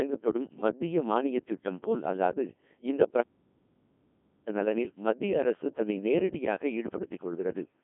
வழங்கப்படும் மத்திய மானியத் திட்டம் போல் அல்லாது இந்தப் நலனில் மத்திய அரசு தன்னை நேரடியாக ஈடுபடுத்திக்கொள்கிறது.